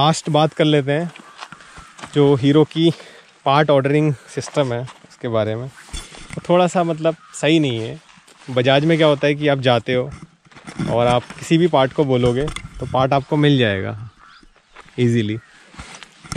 last बात कर लेते हैं जो हीरो की पार्ट ऑर्डरिंग सिस्टम है उसके बारे में तो थोड़ा सा मतलब सही नहीं है बजाज में क्या होता है कि आप जाते हो और आप किसी भी पार्ट को बोलोगे तो पार्ट आपको मिल जाएगा ईजीली